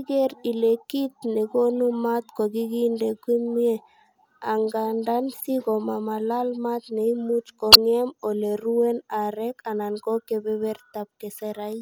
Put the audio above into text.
igeer ile kit nekonu maat ko kikinde komyee, angandan si ko malal maat neimuch kong'em ele ruen aarek anan ko kebebertab keserait.